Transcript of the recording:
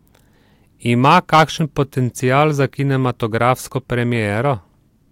Ima kakšen potencial za kinematografsko premiero?